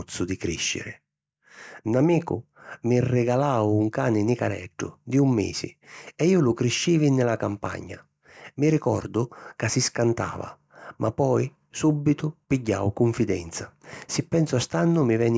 di crìsciri. 'N amicu mi rigalau un cani nicareddu di un misi e iu lu criscivi nni la campagna. Mi ricordu ca si scantava ma poi sùbitu pigghiau cunfidenza. Si pensu a st'annu mi veni